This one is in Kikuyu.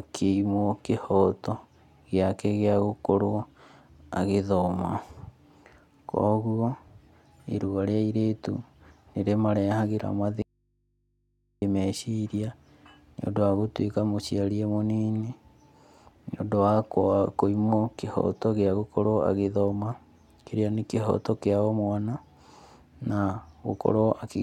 akĩumwo kĩhoto gĩake gĩa gũkorwo agĩthoma. Kwoguo irua rĩa airĩtu nĩrĩmarehagĩra mathĩna kĩmeciria nĩũndũ wa gũtwĩka mũciari e mũnini nĩũndũ wa kwa kũimwo kĩhoto gĩa gũkorwo agĩthoma kĩrĩa nĩ kĩhoto kĩa omwana na gũkorwo